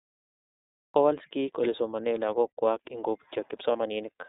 kowal sigik olesomanen lagokwak ingoputyo kipsomaninik